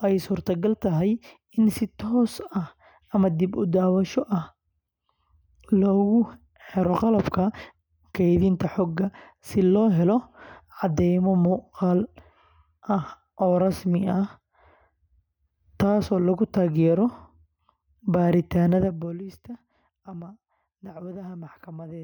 ay suurtagal tahay in si toos ah ama dib-u-daawasho ah loogu xiro qalabka kaydinta xogta si loo helo caddaymo muuqaal ah oo rasmi ah oo lagu taageero baaritaannada booliska ama dacwadaha maxkamadeed,